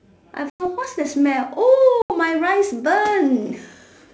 I found what's that smell oh my rice burnt